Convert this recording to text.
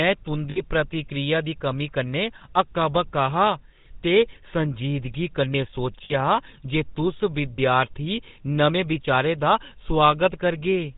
तुंʼदी प्रतिक्रिया दी कमी कन्नै हक्का-बक्का हा ते संजीदगी कन्नै सोचेआ जे तुस विद्यार्थी नमें बिचारें दा सुआगत करगे।